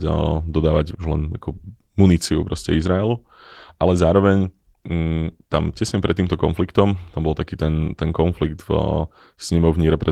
eh, dodávať už len ako muníciu proste Izraelu, ale zároveň mm, tam tesne pred týmto konfliktom, tam bol taký ten, ten konflikt v snemovní